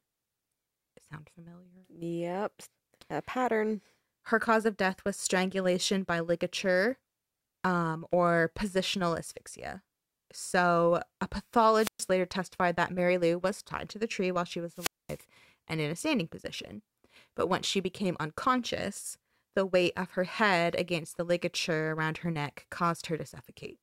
Sound familiar? Yep. A pattern. Her cause of death was strangulation by ligature um, or positional asphyxia. So, a pathologist later testified that Mary Lou was tied to the tree while she was and in a standing position. But once she became unconscious, the weight of her head against the ligature around her neck caused her to suffocate.